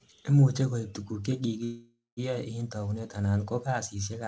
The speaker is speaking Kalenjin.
imuchei koib tuguk chekikiyoe en taunet anan ko kasisiek